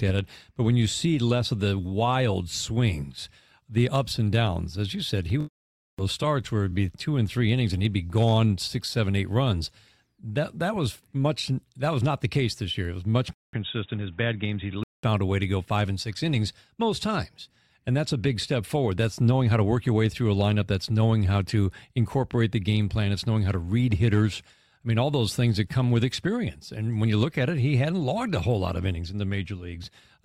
at it. But when you see less of the wild swings, the ups and downs. As you said, he those starts where it'd be two and three innings and he'd be gone six, seven, eight runs. That that was much that was not the case this year. It was much more consistent. His bad games, he at least found a way to go five and six innings most times. And that's a big step forward. That's knowing how to work your way through a lineup. That's knowing how to incorporate the game plan. It's knowing how to read hitters. I mean, all those things that come with experience. And when you look at it, he hadn't logged a whole lot of innings in the major leagues